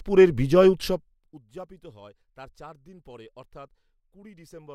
বিজয় উৎসব উদযাপিত হয় তার চার দিন পরে অর্থাৎ কুড়ি ডিসেম্বর